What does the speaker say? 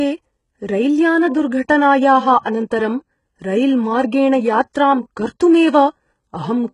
रैल्यानदुर्घटनायाः अनन्तरं, रैल्मार्गेण यात्रां कर्तुमेव अहं